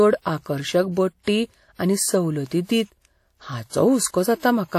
चड आकर्शक बडटी आनी सवलती दित हाचो हुस्को जाता म्हाका.